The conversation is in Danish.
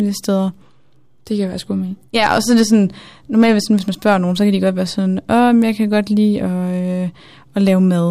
steder. Det kan være sgu med. Ja, og så er det sådan, normalt hvis, hvis man spørger nogen, så kan de godt være sådan, åh, jeg kan godt lide at, øh, at lave mad,